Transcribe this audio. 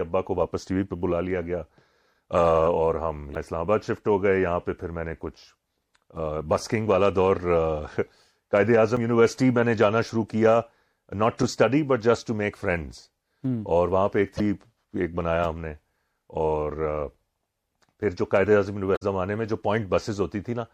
ابا کو واپس ٹی وی پہ بلا لیا گیا اور ہم اسلام آباد شفٹ ہو گئے یہاں پہ پھر میں نے کچھ بسکنگ والا دور قائد اعظم یونیورسٹی میں نے جانا شروع کیا not to study but just to make friends اور وہاں پہ ایک بھی ایک بنایا ہم نے اور پھر جو قائد اعظم یونیورسٹی زمانے میں جو پوائنٹ بسیز ہوتی تھی نا